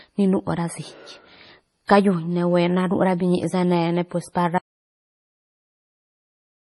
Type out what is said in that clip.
ni nura siïc calluñ ne buen na nura biñi se ne ne pues par ra biñi